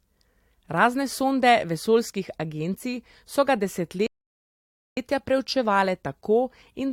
Razne sonde vesoljskih agencij so ga desetletja preučevale tako in